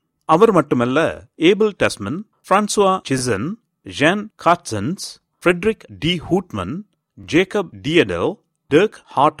அவர் மட்டுமல்ல Abel Tasman Francois Thijssen Jan Carstensz Frederick de Houtman Jacob Dedel Turk